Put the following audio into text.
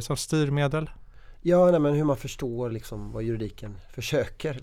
som styrmedel? Ja, nej, men hur man förstår liksom vad juridiken försöker